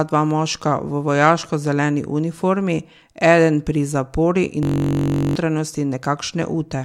dva moška v vojaško zeleni uniformi, eden pri zapori in notranjosti nekakšne ute.